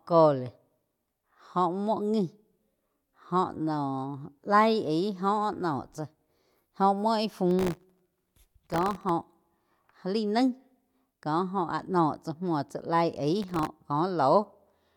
cole, óh muo ngui óh noh laig aí oh nóh tsá óh muo íh fu có óh laig naig cóh óh áh noh tsá muo tsá laig aíh óh kó loh.